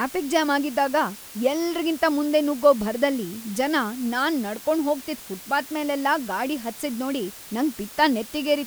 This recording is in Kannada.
ಟ್ರಾಫಿಕ್ ಜಾಮ್‌ ಆಗಿದ್ದಾಗ ಎಲ್ರಿಗಿಂತ ಮುಂದೆ ನುಗ್ಗೋ ಭರದಲ್ಲಿ ಜನ ನಾನ್ ನಡ್ಕೊಂಡ್ ಹೋಗ್ತಿದ್ ಫುಟ್ಪಾತ್ಮೇಲೆಲ್ಲ ಗಾಡಿ ಹತ್ಸಿದ್ನೋಡಿ ನಂಗ್‌ ಪಿತ್ತ ನೆತ್ತಿಗೇರಿತ್ತು.